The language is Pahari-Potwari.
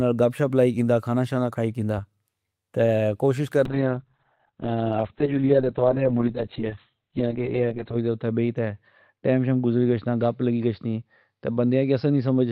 نال گپ شپ لائی کندا ۔کھانا شانا کھائی کندا تہ کوشش کرنے آ ہفتے جلیہ تہ اتوارے مڑی تہ اچھیا کیانکہ اے آ کہ تئم گزری گچھنا گپ لگی گچنی تہ بندیا کی اسا نی سمج